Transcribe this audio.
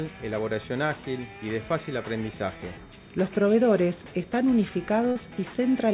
elaboración ágil y de fácil aprendizaje. Los proveedores están unificados y